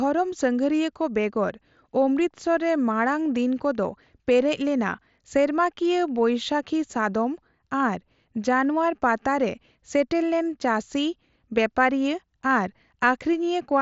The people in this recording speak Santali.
ᱫᱷᱚᱨᱚᱢ ᱥᱟᱸᱜᱷᱟᱨᱤᱭᱟᱹ ᱠᱚ ᱵᱮᱜᱚᱨ, ᱚᱢᱨᱤᱛᱥᱚᱨ ᱨᱮ ᱢᱟᱲᱟᱝ ᱫᱤᱱ ᱠᱚᱫᱚ ᱯᱮᱨᱮᱡ ᱞᱮᱱᱟ ᱥᱮᱨᱢᱟᱠᱤᱭᱟᱹ ᱵᱳᱭᱥᱟᱠᱷᱤ ᱥᱟᱫᱚᱢ ᱟᱨ ᱡᱟᱱᱣᱟᱨ ᱯᱟᱛᱟ ᱨᱮ ᱥᱮᱴᱮᱨ ᱞᱮᱱ ᱪᱟᱹᱥᱤ, ᱵᱮᱯᱟᱨᱤᱭᱟᱹ ᱟᱨ ᱟᱠᱷᱨᱤᱧᱤᱭᱟᱹ